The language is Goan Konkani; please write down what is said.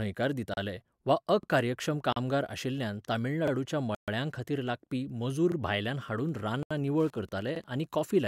न्हयकार दिताले वा अकार्यक्षम कामगार आशिल्ल्यान तमिळनाडूच्या मळ्यांखातीर लागपी मजूर भायल्यान हाडून रानां निवळ करताले आनी कॉफी लायताले..